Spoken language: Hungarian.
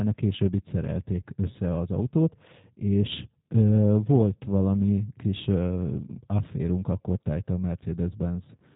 később itt szerelték össze az autót, és ö, uh, volt valami kis ö, uh, afférunk akkor tájt a Mercedes-Benz